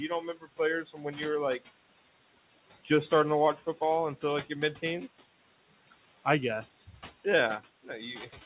you don't remember players from when you were like just starting to watch football until like your mid teens? I guess. Yeah. No, you